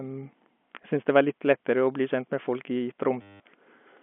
Syns det var litt lettere å bli kjent med folk i Tromsø